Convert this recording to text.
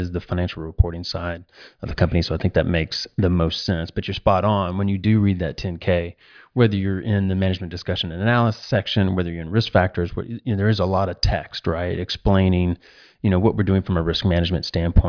is the financial reporting side of the company so i think that makes the most sense but you're spot on when you do read that 10k whether you're in the management discussion and analysis section, whether you're in risk factors, what, you know, there is a lot of text, right, explaining, you know, what we're doing from a risk management standpoint,